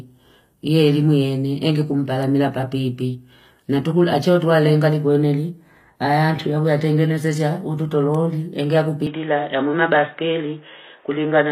ieleimu engulipalamia papipii, netukula achetualinga likoleni aachi yatengeneze za ututololi engea kupitila yakuna baiskeli kulingana